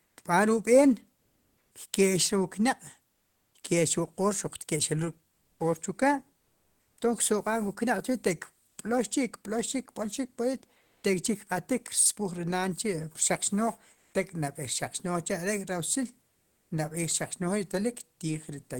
xtb'aan re ub'een kk'e'x re wu knaq' kke'x re wu q'oor xuq kke'x reluul re wu q'oor chu kaa' entonces ksoq'a' re wu knaq' kb'lol chi', kb'lolchi' kb'lo tek'chi' kq'atik, xtsb'uuj ri naan chi' ruk' rxaq chnooj, tek'nab'ey rxaq chnooj chi' ek'rausil. nab'eey rxaq chnooj ri' xtelik, ktiij ri